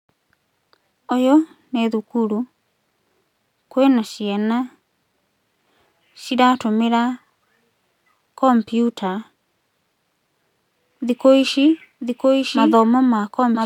Ũyũ nĩ thukuru. Kwĩna ciana ciratũmĩra komputa. Thikũ ici mathomo ma komputa